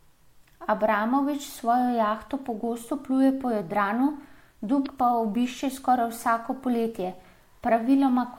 Abramovič s svojo jahto pogosto pluje po Jadranu, Dubrovnik pa obišče skoraj vsako poletje, praviloma